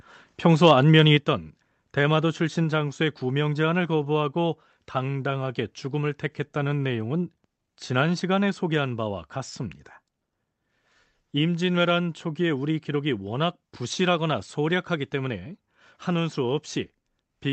평소 안면이 있던 대마도 출신 장수의 구명 제안을 거부하고 당당하게 죽음을 택했다는 내용은 지난 시간에 소개한 바와 같습니다. 임진왜란 초기에 우리 기록이 워낙 부실하거나 소략하기 때문에 하는 수 없이